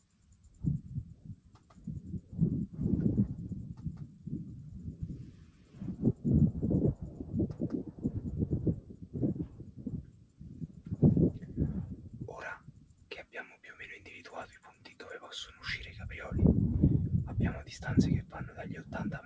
distanze che vanno dagli 80